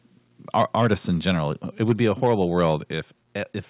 artists in general, it would be a horrible world if if